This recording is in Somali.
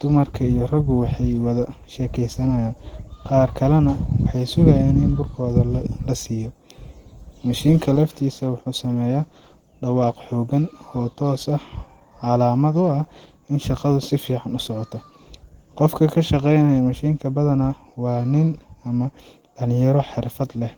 dumarka iyo raggu waxay wada sheekaysanayaan, qaar kalena waxay sugaan in burkooda la siiyo. Mashiinka laftiisa wuxuu sameeyaa dhawaaq xooggan, kaas oo calaamad u ah in shaqadu si fiican u socoto. Qofka ka shaqeynaya mashiinka badanaa waa nin ama dhallinyaro xirfad leh